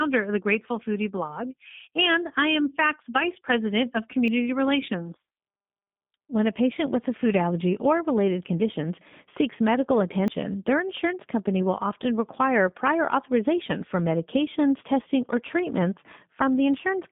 founder of the Grateful Foodie blog, and I am FAACT's Vice President of Community Relations. When a patient with a food allergy or related conditions seeks medical attention, their insurance company will often require prior authorization for medications, testing, or treatments from the insurance